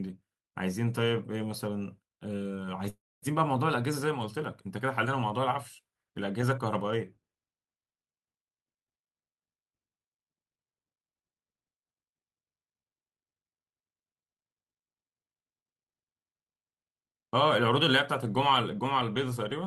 دي عايزين طيب ايه مثلا آه عايزين بقى موضوع الاجهزه زي ما قلت لك انت كده حلينا موضوع العفش الاجهزه الكهربائيه اه العروض اللي هي بتاعت الجمعه الجمعه البيضاء تقريبا